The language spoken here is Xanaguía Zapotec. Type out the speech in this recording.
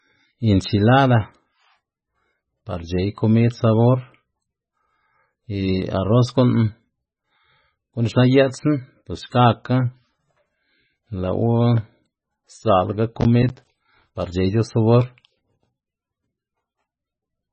inchilada par c̲h̲ey komid sabor y arros gu'n xna yë'tsna bos xkaka lë'wu sdza'laga komid par c̲h̲ewu sabor.